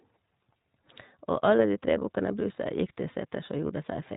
Og alle de tre bukkene Bruse gikk til seters og gjorde seg